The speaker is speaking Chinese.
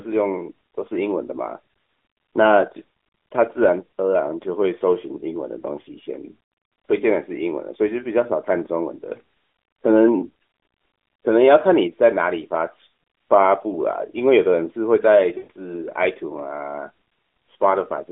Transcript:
是用都是英文的嘛，那就它自然而然就会搜寻英文的东西先，推荐的是英文的，所以就比较少看中文的，可能可能也要看你在哪里发发布啊，因为有的人是会在就是 iTunes 啊、Spotify 这